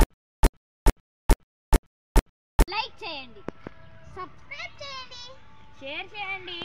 share చేయండి